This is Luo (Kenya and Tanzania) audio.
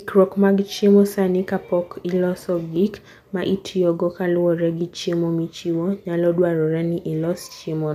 Ikruok mag chiemo sani kapok iloso gik ma itiyogo kaluwore gi chiemo michiwo, nyalo dwarore ni ilos chiemono.